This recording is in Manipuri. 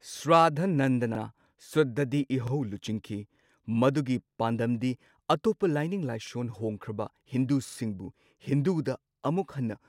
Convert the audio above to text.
ꯁ꯭ꯔꯥꯙꯥꯅꯟꯗꯅ ꯁꯨꯗꯙꯤ ꯏꯍꯧ ꯂꯨꯆꯤꯡꯈꯤ꯫ ꯃꯗꯨꯒꯤ ꯄꯥꯟꯗꯝꯗꯤ ꯑꯇꯣꯞꯄ ꯂꯥꯏꯅꯤꯡ ꯂꯥꯏꯁꯣꯜ ꯍꯣꯡꯈ꯭ꯔꯕ ꯍꯤꯟꯗꯨꯁꯤꯡꯕꯨ ꯍꯤꯟꯗꯨꯗ ꯑꯃꯨꯛ ꯍꯟꯅ